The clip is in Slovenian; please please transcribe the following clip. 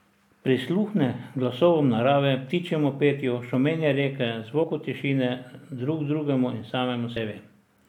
Prisluhne glasovom narave, ptičjemu petju, šumenju reke, zvoku tišine, drug drugemu in samemu sebi.